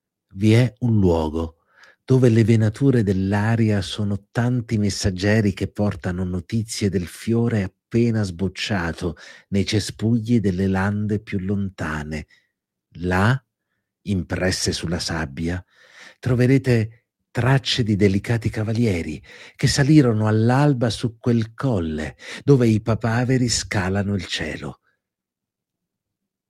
vi è un luogo dove le venature dell'aria sono tanti messaggeri che portano notizie del fiore appena sbocciato nei cespugli delle lande più lontane. Là, impresse sulla sabbia, troverete tracce di delicati cavalieri che salirono all'alba su quel colle dove i papaveri scalano il cielo.